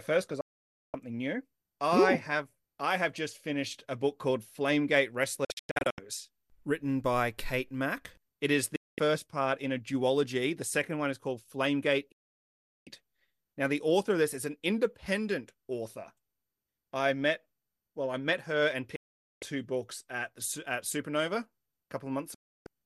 first because something new. I Ooh. have I have just finished a book called Flamegate Restless Shadows, written by Kate Mac. It is the first part in a duology. The second one is called Flamegate Now, the author of this is an independent author. I met, well, I met her and picked two books at the, at Supernova a couple of months